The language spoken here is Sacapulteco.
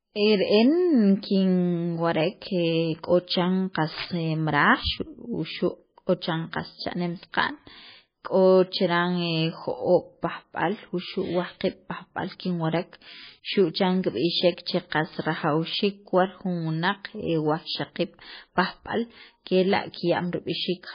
E re'en kinwarek k'o chiran qas maraaj xu' wuxu' qas cha'nem saqa'n, k'o chiran jo'oob' pajb'al wuxu' wajqiib' pajb'al kinwarek xu' chan kib'ixek che qas rajawxiik kiwar jun wunaq wajxaqiib' pajb'al kela' kiya'm rib'ixiik rimal